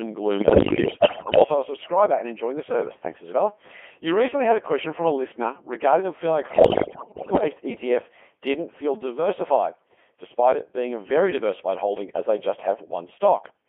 and gloom news. I'm also a subscriber and enjoying the service. Thanks, Isabella. You recently had a question from a listener regarding them feeling like holding a broad based ETF didn't feel diversified, despite it being a very diversified holding as they just have one stock.